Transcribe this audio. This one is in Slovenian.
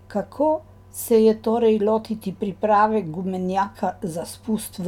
Kako se torej lotiti priprave gumenjaka za spust